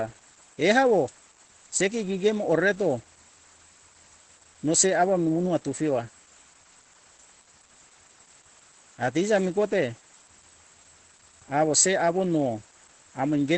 ehawo se ke gigi mo orereto nose awo numo nua tufi wa atiza ami kote awo se awo no amo ingeni